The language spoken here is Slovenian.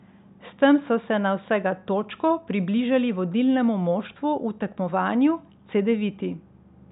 S tem so se na vsega točko približali vodilnemu moštvu v tekmovanju, Cedeviti.